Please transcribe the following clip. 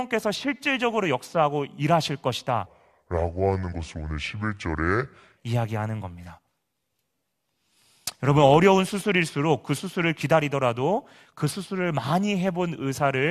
실질적으로 역사하고 일하실 것이다. 라고 하는 것을 오늘 11절에 이야기하는 겁니다. 여러분, 어려운 수술일수록 그 수술을 기다리더라도 그 수술을 많이 해본 의사를